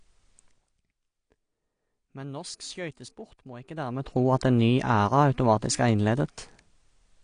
Men norsk skøytesport må ikke dermed tro at en ny æra automatisk er innledet.